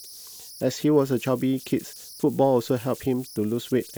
as he was a chubby kids football also helped him to lose weight